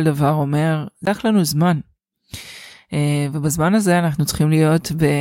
דבר אומר, זה ייקח לנו זמן. אה, ובזמן הזה אנחנו צריכים להיות